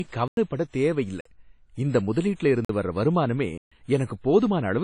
கவலைப்படத் தேவையில்லை, இந்த முதலீட்டுல இருந்து வர்ற வருமானமே எனக்குப் போதுமான அளவு